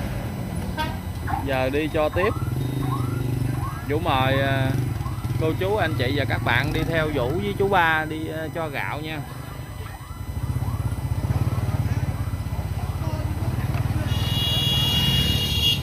giờ đi cho tiếp Vũ mời ờ, cô chú anh chị và các bạn đi theo Vũ với chú ba đi ờ, cho gạo nha